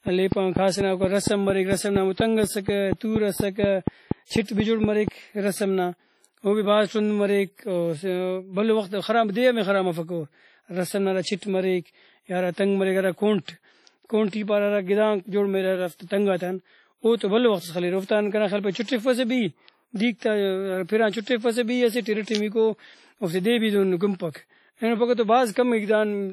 لیپان کھاس ئنا اوکا رسم بریک رسم نا ہمو تنگ اسکہ تور اسکہ چِٹ بھی جوڑ مریک رسم نا اوبھی بھاز ٹرند مریک اور بھلو وخت خراب دے آن بھی مفک او۔ رسم نا ہراچٹ مریک یا ہراتنگ مریک ہرا کھونٹ کھونٹی پارہ ہرا گدانک جوڑ مریرہ ہرافتے تنگاتان اوتو بھلو وختس خلیرہ اوفتا کنا خیال پائے چُٹفپسہ بھی دیرکہ پِر آن چٹفپسہ بھی اسٹ ارٹمیکو اوفتے دے بھی دہن کُنپک اینو پھگہ تو بھاز کمے گدان